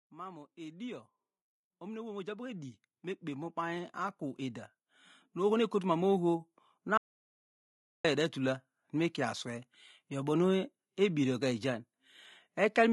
mama edio omin owey mojaboko edi na kpere mukany aku eda no ohon ekotumam oho edayi idatula mikie asewey iyobonu ebir yoka igan elelminwi